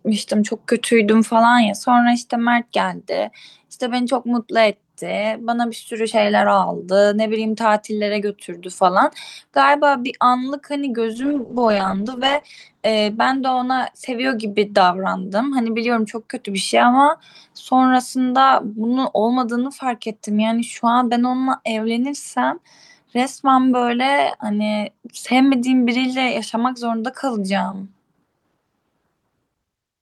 çıkmıştım çok kötüydüm falan ya sonra işte Mert geldi işte beni çok mutlu etti bana bir sürü şeyler aldı ne bileyim tatillere götürdü falan galiba bir anlık hani gözüm boyandı ve e, ben de ona seviyor gibi davrandım hani biliyorum çok kötü bir şey ama sonrasında bunun olmadığını fark ettim yani şu an ben onunla evlenirsem Resmen böyle hani sevmediğim biriyle yaşamak zorunda kalacağım.